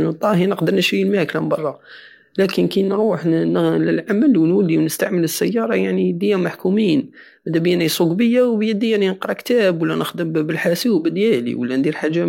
لانو الطاهي انا نقدر نشري الماكلة من برة لكين كي نروح للعمل ونولي ونستعمل السيارة يعني يديا محكومين مدابية يسوقو بية ويدية راني نقرى كتاب ولا نخدم بالحاسوب الديالي ولا ندير حاجة